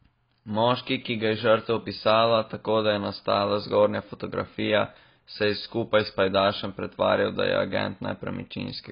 Moški, ki ga je žrtev opisala tako, da je nastala zgornja fotografija, se je skupaj s pajdašem pretvarjal, da je agent nepremičninskega